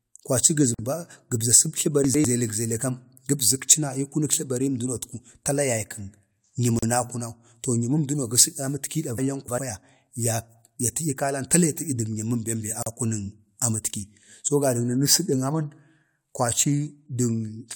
kwaci gəbza tləbərinnyi zəlak zelakam gabzəkci na ii kunək tləbarinyi mdootku tala yay kən nyaməmdəno gə səda amətki so gadak nana za sədan amən kwaci dən